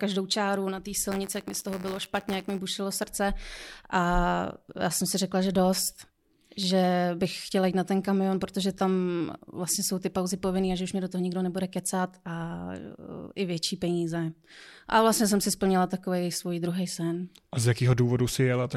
každou čáru na té silnici, jak mi z toho bylo špatně, jak mi bušilo srdce a já jsem si řekla, že dost, že bych chtěla jít na ten kamion, protože tam vlastně jsou ty pauzy povinné a že už mě do toho nikdo nebude kecat a e, i větší peníze. A vlastně jsem si splnila takový svůj druhý sen. A z jakého důvodu si jela